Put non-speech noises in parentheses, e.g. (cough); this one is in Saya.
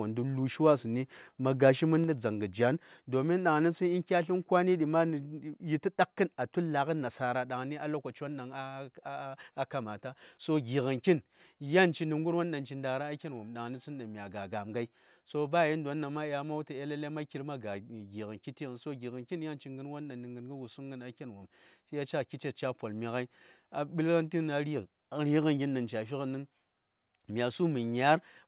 mh ga tə mhn nh dzangh jan, don dangni kya sthn kwani di ma yi tə ɗakhn a tu la:gh nasa dangni, a dhl won dang kya su. To gi:ghn kitn nh ngirwon dah ci nda:ra a ken wopn dan mya ga gi:n kitn (unintelligible) yan ci nə ngərwon dang ci a ken wom shi yasa kites cha polmi ngai a ringən gin dang mi ngai myasu mə nyar